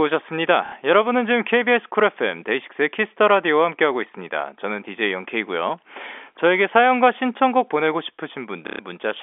오셨습니다. 여러분은 지금 KBS 쿨 FM 데이식스의 키스터 라디오와 함께하고 있습니다. 저는 DJ 영케이고요. 저에게 사연과 신청곡 보내고 싶으신 분들 문자